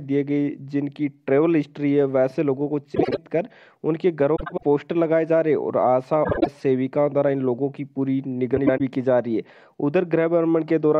दिए गए जिनकी ट्रेवल हिस्ट्री है वैसे लोगों को चिन्हित कर उनके घरों पर पोस्टर लगाए जा रहे और आशा व सेविकाओं द्वारा इन लोगों की पूरी निगरानी भी की जा रही है उधर गृह भ्रमण के दौरान